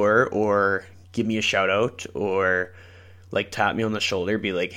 or give me a shout out or like tap me on the shoulder, be like,